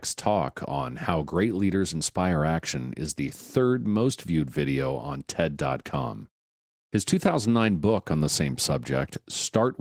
talk on how great leaders inspire action is the third most viewed video on TED.com. His 2009 book on the same subject, Start